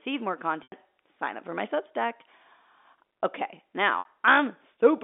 receive more content, sign up for my Substack. Okay, now I'm super